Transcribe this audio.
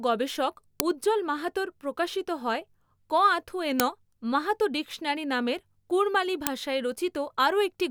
গবেষক উজ্জল মাহাতোর, প্রকাশিত হয় কঁআথুয়েঁনঃ মাহাতো ডিকশনারি নামের কুড়মালি ভাষায় রচিত আরো একটি